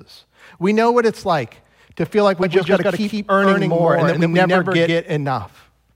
We know what it's like to feel like we just got to keep earning more and that we never get enough.